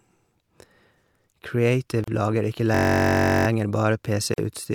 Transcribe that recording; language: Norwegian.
Creative lager ikke lenger bare pc-utstyr.